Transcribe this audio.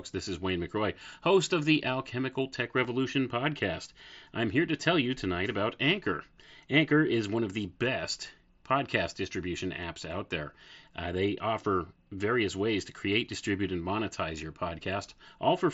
This is Wayne McRoy, host of the Alchemical Tech Revolution podcast. I'm here to tell you tonight about Anchor. Anchor is one of the best podcast distribution apps out there. Uh, they offer various ways to create, distribute, and monetize your podcast, all for